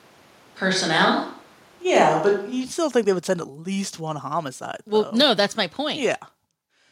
personnel. Yeah, but you still think they would send at least one homicide. Well, no, that's my point. Yeah,